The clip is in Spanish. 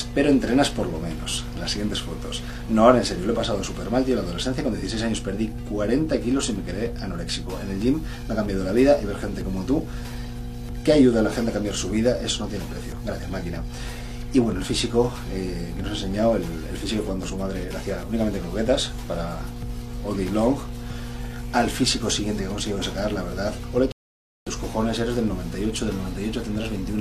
pero entrenas por lo menos. Las siguientes fotos. No, ahora en serio, lo he pasado súper mal, tío. En la adolescencia, con 16 años, perdí 40 kilos y me quedé anoréxico. En el gym me ha cambiado la vida y ver gente como tú que ayuda a la gente a cambiar su vida, eso no tiene precio. Gracias, máquina. Y bueno, el físico eh, que nos ha enseñado, el, físico cuando su madre hacía únicamente croquetas para Odie long, al físico siguiente que consigo sacar, la verdad. hola tus cojones, eres del 98, del 98 tendrás 21